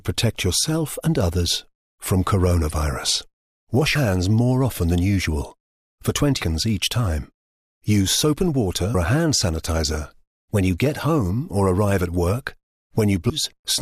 protect yourself and others from coronavirus. Wash hands more often than usual, for 20 seconds each time. Use soap and water a hand sanitizer when you get home or arrive at work, when you blow nose,